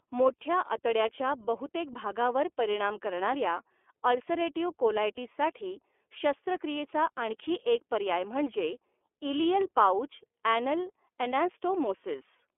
मोठ्या आतड्याच्या बहुतेक भागावर परिणाम करणाऱ्या अल्सरेटिव्ह कोलायटिससाठी शस्त्रक्रियेचा आणखी एक पर्याय म्हणजे इलियल पाउच ॲनल ॲनास्टोमोसिस.